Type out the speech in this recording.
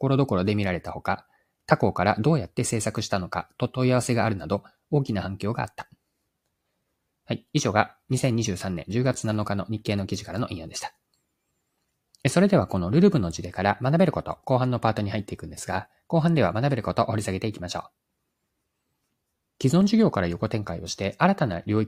所々で見られたほか、他校からどうやって制作したのかと問い合わせがあるなど大きな反響があった。はい。以上が2023年10月7日の日経の記事からの引用でした。それではこのルルブの事例から学べること後半のパートに入っていくんですが、後半では学べることを掘り下げていきましょう。既存事業から横展開をして新たな領域